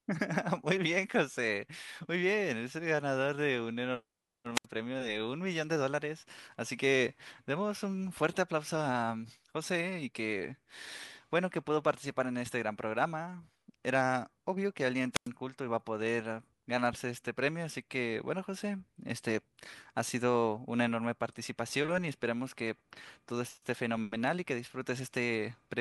Muy bien, José. Muy bien. Es el ganador de un enorme premio de un millón de dólares. Así que demos un fuerte aplauso a José y que Bueno, que pudo participar en este gran programa. Era obvio que alguien tan culto iba a poder eh, ganarse este premio, así que bueno, José, este ha sido una enorme participación y esperamos que todo esté fenomenal y que disfrutes este